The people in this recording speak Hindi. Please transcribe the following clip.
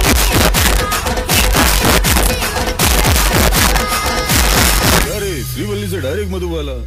वाला